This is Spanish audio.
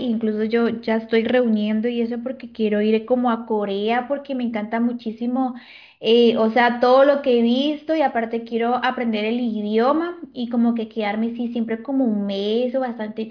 incluso yo ya estoy reuniendo y eso porque quiero ir como a Corea porque me encanta muchísimo eh, o sea, todo lo que he visto y aparte quiero aprender el idioma y como que quedarme, sí, siempre como un mes o bastante